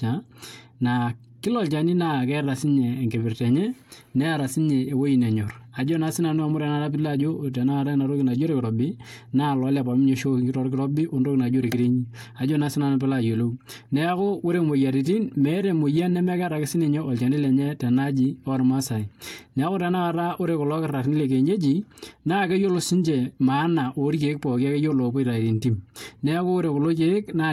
aa kila olchani netaa enkipirta enye netaa sininye ewueji nenyor amu ore pilo Ajo oloirobi naa oleparmjnye oshi ewoki wentoki naaji orkirenyi neeku ore moyiaritin meeta ake ene meeta olchani lenye Tena aji ormaasai neeku ore kula dakitarini lee kienyeji naa keyiolo siniche maana orkeek pookin lopuo aitau tentim neeku ore kule keek naa